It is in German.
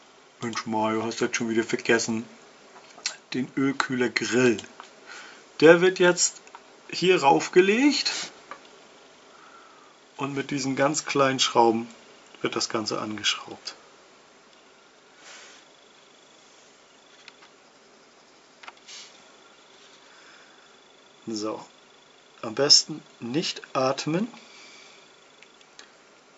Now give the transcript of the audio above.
Mensch Mario, hast du jetzt schon wieder vergessen, den Ölkühler Grill. Der wird jetzt hier raufgelegt und mit diesen ganz kleinen Schrauben wird das Ganze angeschraubt. So, am besten nicht atmen.